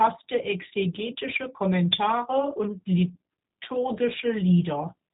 verfasste exegetische Kommentare und liturgische Lieder.